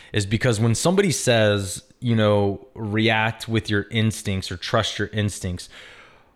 is because when somebody says, you know, react with your instincts or trust your instincts,